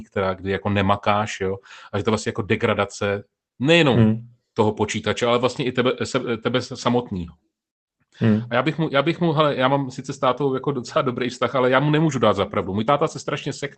která kdy jako nemakáš, jo? a že to vlastně jako degradace nejenom hmm. toho počítače, ale vlastně i tebe, tebe samotného. Hmm. A já bych mu, já bych mu, hele, já mám sice s tátou jako docela dobrý vztah, ale já mu nemůžu dát za pravdu. Můj táta se strašně seknul.